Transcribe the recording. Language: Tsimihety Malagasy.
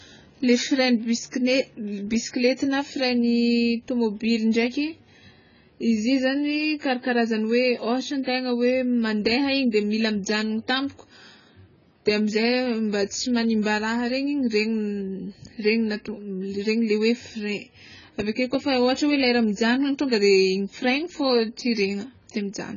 Le frein'ny busikin- bisiklety na frein'ny tômôbiligny ndraiky, izy io zany karakarazany hoe ôhatra antegna hoe mandeha igny de mila mijanono tampoka de amizay mba tsy magnimba raha regny igny regny regny nat- regny le hoe frein, aveke koa fa ôhatra hoe mijanono tonga de frein igny fôgna tirena de mijanono.